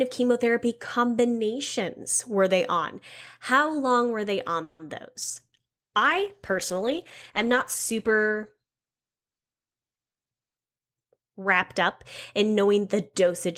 of chemotherapy combinations were they on? How long were they on those? I personally am not super wrapped up in knowing the dosage